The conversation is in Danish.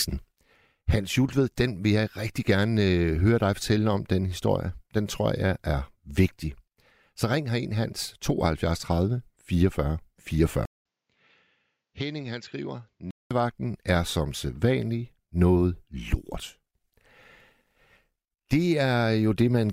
Hans Julved, den vil jeg rigtig gerne øh, høre dig fortælle om, den historie. Den tror jeg er vigtig. Så ring ind Hans 72 30 44 44. Henning han skriver, nattevagten er som sædvanlig noget lort. Det er jo det, man